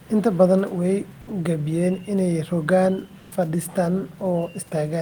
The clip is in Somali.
Inta badan way gaabiyaan inay rogaan, fadhiistaan, oo istaagaan.